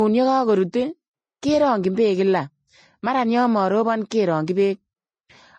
tun ye kokorut ii kerongchin beek kila, maran yon morobon kerongchi beek